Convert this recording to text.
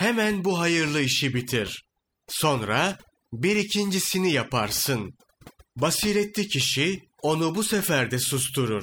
Hemen bu hayırlı işi bitir. Sonra bir ikincisini yaparsın. Basiretli kişi onu bu sefer de susturur.